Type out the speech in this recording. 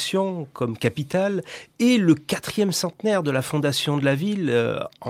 élection comme capitale et le quatrième centenaire de la fondation de la ville